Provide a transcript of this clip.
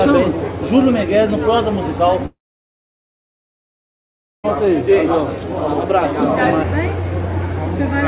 Parabéns. Júlio Miguel no Prosa Musical. junto aí. Beijo. Um abraço. Você vai